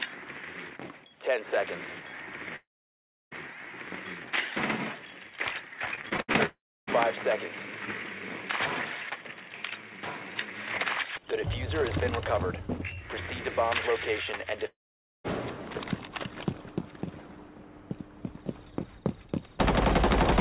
10 seconds. Five seconds. The diffuser has been recovered. Proceed to bomb's location and it.